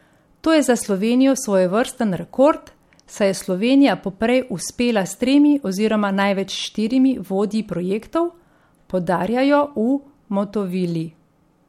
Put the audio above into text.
To je za Slovenijo svojevrsten rekord, saj je Slovenija poprej uspela s tremi oziroma največ štirimi vodji projektov, poudarjajo v Motovili.